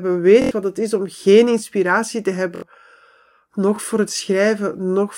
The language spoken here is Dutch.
hebben, weet wat het is om geen inspiratie te hebben, nog voor het schrijven, nog